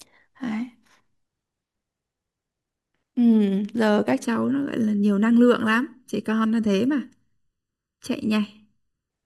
Đấy. Ừ. Giờ các cháu nó gọi là nhiều năng lượng lắm. Trẻ con nó thế mà. Chạy nhảy.